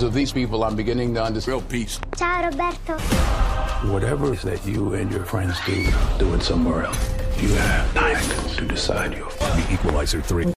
of these people, I'm beginning to understand real peace. Ciao, Roberto. Whatever is that you and your friends do, do it somewhere else. You have nine seconds to decide your The Equalizer 3.